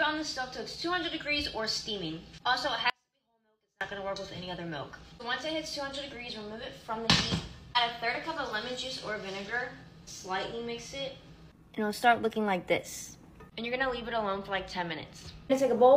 it on the stove till it's 200 degrees or steaming. Also, it has not gonna work with any other milk. Once it hits 200 degrees, remove it from the heat. Add a third cup of lemon juice or vinegar. Slightly mix it. And it'll start looking like this. And you're gonna leave it alone for like 10 minutes. I'm gonna take a bowl